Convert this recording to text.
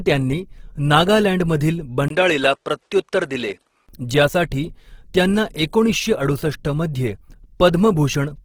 त्यांनी नागालँडमधील बंडाळीला प्रत्युत्तर दिले, ज्यासाठी त्यांना एकोणीसशे अडुसष्ट मध्ये पद्मभूषण